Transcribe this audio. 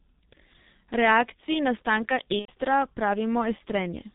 Reakciji nastanka estra pravimo estrenje.